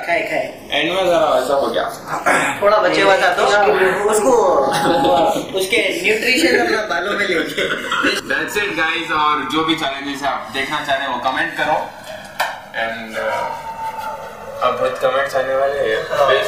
खाए खाए एंड में जरा वैसा हो गया थोड़ा बच्चे हुआ था तो उसको उसके न्यूट्रिशन अपना बालों में लेके दैट्स इट गाइस और जो भी चैलेंजेस है आप देखना चाह रहे हैं वो कमेंट करो एंड अब बहुत कमेंट्स आने वाले हैं हाँ। वेस्ट